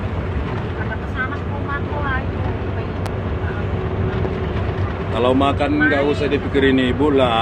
Kalau makan nggak usah dipikirin ibu lah,